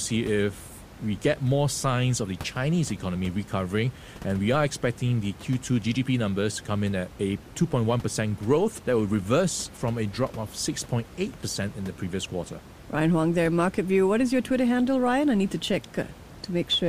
see if we get more signs of the Chinese economy recovering, and we are expecting the Q2 GDP numbers to come in at a 2.1% growth that will reverse from a drop of 6.8% in the previous quarter. Ryan Huang there, Market View. What is your Twitter handle, Ryan? I need to check. Uh, to make sure